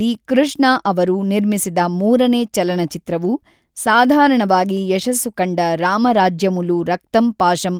ಕೃಷ್ಣ ಅವರು ನಿರ್ಮಿಸಿದ ಮೂರನೇ ಚಲನಚಿತ್ರವು ಸಾಧಾರಣವಾಗಿ ಯಶಸ್ಸು ಕಂಡ ರಾಮ ರಾಜ್ಯಮುಲು ರಕ್ತ ಪಾಶಂ